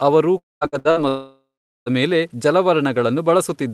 ಅವರು ಕಾಗದ ಮೇಲೆ ಜಲವರ್ಣಗಳನ್ನು ಬಳಸುತ್ತಿದ್ದರು.